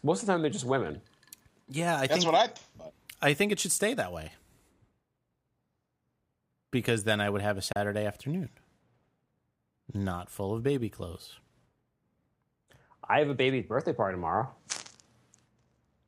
Most of the time they're just women. Yeah, I that's think, what I. I think it should stay that way because then I would have a Saturday afternoon not full of baby clothes. I have a baby's birthday party tomorrow.